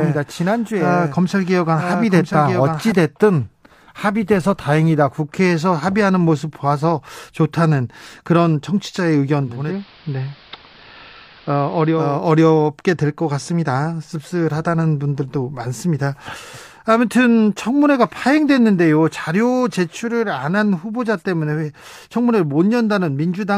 지난주에 아, 검찰개혁안 합의됐다. 어찌됐든 합의돼서 다행이다. 국회에서 합의하는 모습 봐서 좋다는 그런 청취자의 의견 보내드렸는데요. 네. 어, 어렵게 될 것 같습니다. 씁쓸하다는 분들도 많습니다. 아무튼 청문회가 파행됐는데요. 자료 제출을 안 한 후보자 때문에 청문회를 못 연다는 민주당